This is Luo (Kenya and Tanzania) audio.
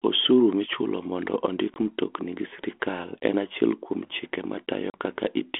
Osuru michulo mondo ondik mtokni gi sirkal en achiel kuom chike matayo kaka itiyo